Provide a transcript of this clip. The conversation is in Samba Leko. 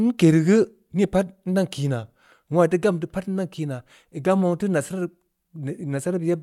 nkereu geu, ni pat ndan kii naa, wongha ii teu gam deu pat ndan kiinaa, ii gam wong teu nasara nasara yebbeu rii